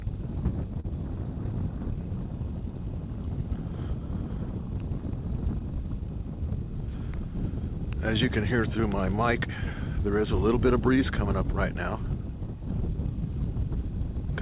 As you can hear through my mic, there is a little bit of breeze coming up right now.